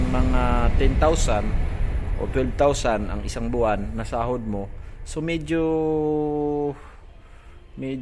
mga 10,000 o 12,000 ang isang buwan na sahod mo. So medyo medyo